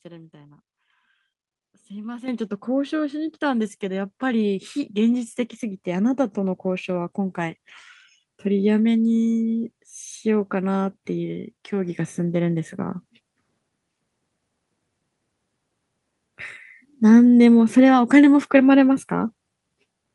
てるみたいな。すいません、ちょっと交渉しに来たんですけど、やっぱり非現実的すぎて、あなたとの交渉は今回取りやめにしようかなっていう協議が進んでるんですが、何でも、それはお金も含まれますか